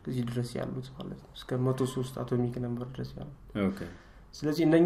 እዚህ ድረስ ያሉት ማለት ነው፣ እስከ መቶ ሶስት አቶሚክ ነምበር ድረስ ያሉት። ስለዚህ እነኚህ